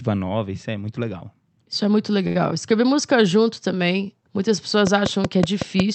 nova. Isso é muito legal. Isso é muito legal. Escrever música junto também. Muitas pessoas acham que é difícil,